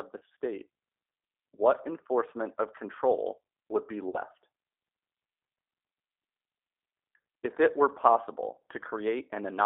of the state, what enforcement of control would be left. If it were possible to create an